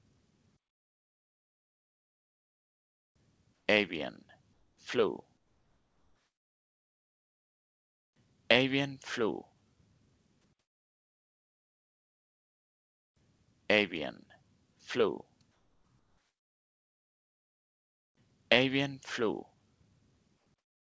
avian flu avian flu avian flu avian flu